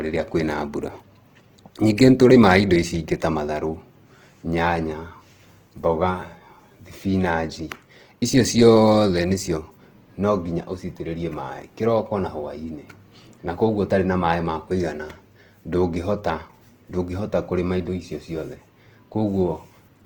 rĩrĩa kwĩna mbura. Ningĩ nĩ tũrĩmaga indo ici ingĩ ta matharũ, nyanya, mboga, thibinanji, icio ciothe nacio nonginya ũciitĩrĩrie maĩ, kĩroko na hwai-inĩ. na kũguo ũtarĩ na maĩ ma kũigana ndũngĩhota kũrĩma indo icio ciothe. Kũguo